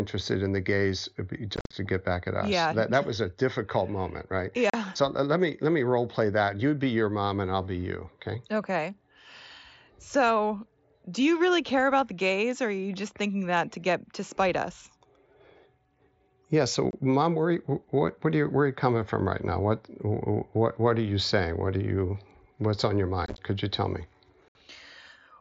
interested in the gays just to get back at us? Yeah. That, that was a difficult moment, right? Yeah. So let me let me role play that. You'd be your mom and I'll be you. Okay. Okay. So do you really care about the gays or are you just thinking that to get to spite us? Yeah. So, mom, where what what are you where are you coming from right now? What what what are you saying? What are you what's on your mind? Could you tell me?